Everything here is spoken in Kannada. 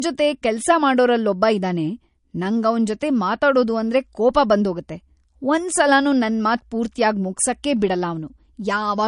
ಜೊತೆ ಕೆಲ್ಸ ಮಾಡೋರಲ್ಲೊಬ್ಬ ಇದಾನೆ, ನಂಗವ್ನ್‌ ಜೊತೆ ಮಾತಾಡೋದು ಅಂದ್ರೆ ಕೋಪ ಬಂದೋಗತ್ತೆ, ಒಂದ್ಸಲನೂ ನನ್‌ ಮಾತ್‌ ಪೂರ್ತಿಯಾಗ್‌ ಮುಗ್ಸಕ್ಕೇ ಬಿಡಲ್ಲ ಅವ್ನು, ಯಾವಾಗ್ಲೂ